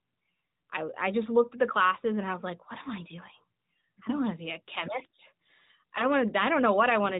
I, I just looked at the classes and I was like, what am I doing? I don't want to be a chemist. I want to, I don't know what I want to